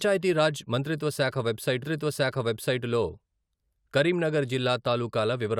పంచాయతి రాజ్ మంత్రిత్వ శాఖ వెబ్సైటులో కరీంనగర్ జిల్లా తాలూకాల వివరాలు.